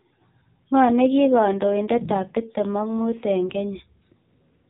Ng'oo negii kandoiindetap tiptem ak mut eng' Kenya